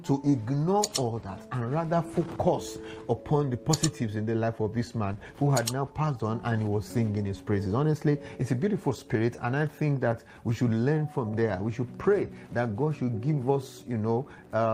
to ignore all that and rather focus upon the positives in the life of this man who had now passed on and he was singing his praises. Honestly, it's a beautiful spirit, and I think that we should learn from there. We should pray that God should give us, you know,